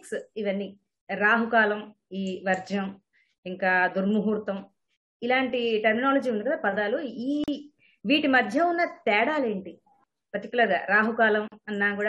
ఇవన్నీ రాహుకాలం ఈ వర్జం ఇంకా దుర్ముహూర్తం ఇలాంటి టెర్మినాలజీ ఉంది కదా పదాలు ఈ వీటి మధ్య ఉన్న తేడాలు ఏంటి పర్టికులర్ గా రాహుకాలం అన్నా కూడా